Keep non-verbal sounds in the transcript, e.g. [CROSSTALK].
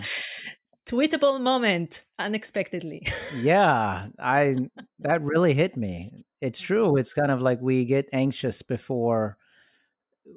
[LAUGHS] Tweetable moment unexpectedly. [LAUGHS] yeah, I that really hit me. It's true. It's kind of like we get anxious before